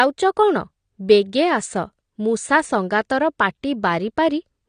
ପଳାଉଚ କ’ଣ, ବେଗେ ଆସ, ମୂଷା ସଂଗାତର ପାଟି ବାରିପାରି,